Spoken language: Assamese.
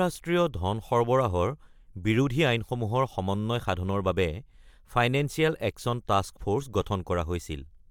ধন সৰবৰাহৰ বিৰোধী আইনসমূহৰ সমন্বয় সাধনৰ বাবে ফাইনেন্সিয়েল একচন টাস্ক ফ’ৰ্চ গঠন কৰা হৈছিল।